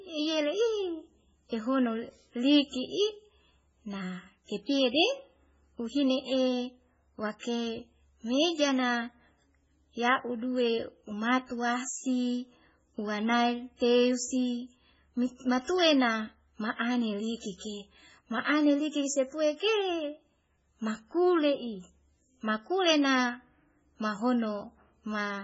eyele i ehono liki'i na kepie de uhine e wake meja na ya'uduwe umatuwasi uwanae teusi mit matue na ma'ane liki ke ma'ane liki sepue ke makule'i makule na mahono ma